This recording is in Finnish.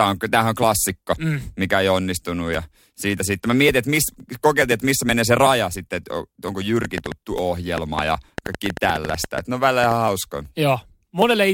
tämä on, tämähän on klassikko, mm. mikä ei onnistunut. Ja, siitä sitten. Mä mietin, että miss, kokeiltiin, että missä menee se raja sitten, että onko Jyrki tuttu ohjelma ja kaikki tällaista. Että no välillä ihan hauska. Joo, monelle